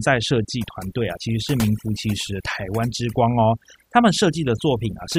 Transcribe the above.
在设计团队啊，其实是名副其实的台湾之光哦。他们设计的作品啊，是